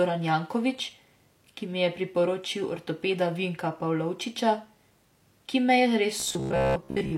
Zoran Janković, ki mi je priporočil ortopeda Vinka Pavlovčiča, ki me je res super operiral.